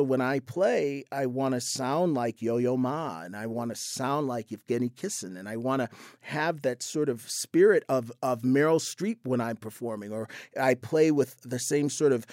when I play, I want to sound like Yo Yo Ma and I want to sound like Evgeny Kissin and I want to have that sort of spirit of, of Meryl Streep when I'm performing, or I play with the same sort of